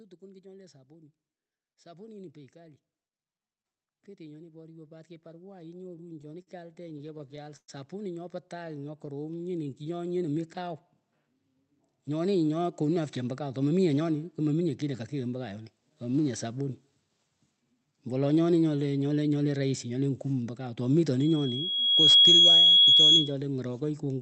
tkwuni kih chonih leh sapuni sapunih ni bei kali keteh nyonih poryoh pat kibarua inyorunyih chonih kyalitinyih kepah kyal sapunih nyopah tagh nyoh korom nyinih nyoh nyinih mih kawh nyonih nguh nyoh konu afya omba kawh tokmaminyeh nyonih maminyeh kiina kakigh mbo kayonih tomaminyeh sapunih ombo wolo nyonih nyohleh nyoleh nyoleh rahisi nyole ngumu mba kawh tamitohnyih nyonih ngoh stiwalyah kichoni choleh ngorokah kuh